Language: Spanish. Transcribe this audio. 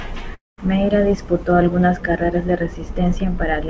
Meira disputó algunas carreras de resistencia en paralelo